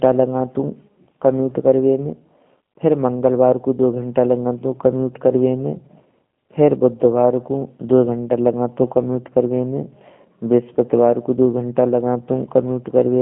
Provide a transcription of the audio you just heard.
लागतुन कम्यूट करवे में फिर मंगलवार कु दो घंटा लागतुन कम्यूट करवे में। फिर बुधवार कु दो घंटा लागतुन कम्यूट करवे में, ब्रहस्पतिवार कु दो घंटा लागतुन कम्यूट करवे